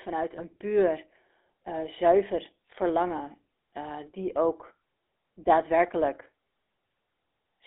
vanuit een puur eh, zuiver verlangen, uh, die ook daadwerkelijk